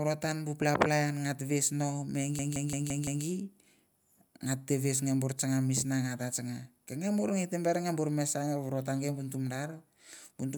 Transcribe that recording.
vorotan bu palapala ian nga ta ves no me gi, nga te ves nge bor tsanga misna ga ta tsanga, ke nge morngei te ber nge me sa nge vorota gei bu nutu madar, bu nutu